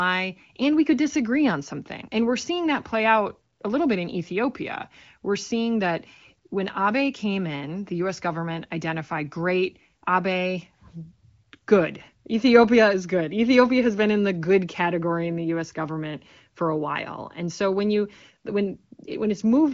ally and we could disagree on something. And we're seeing that play out a little bit in Ethiopia. We're seeing that when Abiy came in, the US government identified great Abiy, good. Ethiopia is good. Ethiopia has been in the good category in the US government for a while. And so when you when it, when it's moved